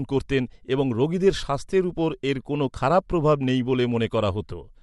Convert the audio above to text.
করতেন এবং রোগীদের স্বাস্থ্যের ওপর এর কোনো খারাপ প্রভাব নেই বলে মনে করা হত।